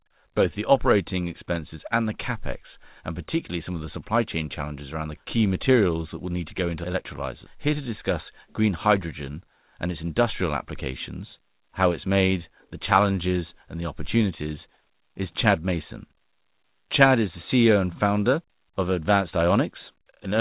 both the operating expenses and the capex, and particularly some of the supply chain challenges around the key materials that will need to go into electrolyzers. Here to discuss green hydrogen and its industrial applications, how it's made, the challenges, and the opportunities, is Chad Mason. Chad is the CEO and founder of Advanced Ionics, an